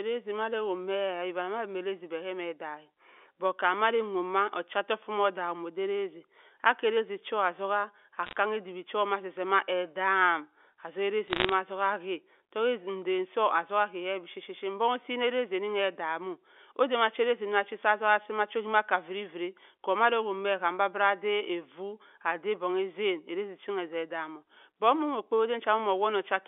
kam erazi kema edam but kam madi owowha ma ochaottoku fo mo oda erazi aki erazi cho atzoker akinni eduwi cho ma zeh-zeh ma edam-m azinni erazi atzuku abha atzuk endan so aya me bipuyitt bipitt obones o si erazi enni odam-o oda erazi chowa asi cha ahoma akka uiri viri kw muda owowhe me ada vu ada bong a zena erazi ting ebirabu edam-oo bong momo oko edan cha omo wonn ocha